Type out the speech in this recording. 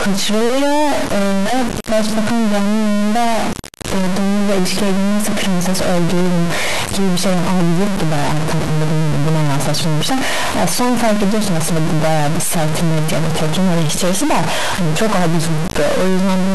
kaçırılıyor e, ve başbakan canlı yayında e, domuzla ilişkiye girmezse prensesi öldürürüm gibi bir şey. Yani absürttü bayağı. Tamam dedim hani bu ne ya saçmalamışlar. Ya sonra fark ediyorsun aslında bu bayağı bir sert medya ve toplum eleştirisi de hani çok absürttü. O yüzden dedim